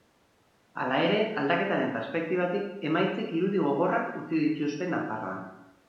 Hala ere, aldaketaren perspektibatik, emaitzek irudi gogorrak utzi dituzte Nafarroan.